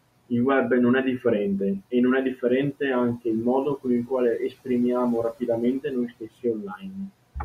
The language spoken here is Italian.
Il web non è differente e non è differente anche il modo con il quale esprimiamo rapidamente noi stessi online.